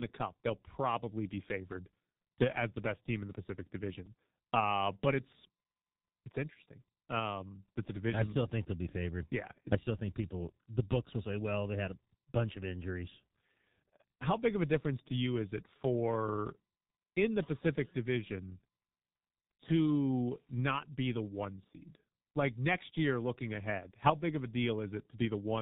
the cup, they'll probably be favored to as the best team in the Pacific Division. Uh, but it's it's interesting um, that the division. I still think they'll be favored. Yeah, I still think people the books will say, well, they had a bunch of injuries. How big of a difference to you is it for in the Pacific Division to not be the one seed? like next year looking ahead, how big of a deal is it to be the one